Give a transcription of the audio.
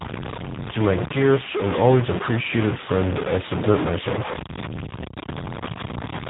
To my dearest and always appreciated friend, I submit myself.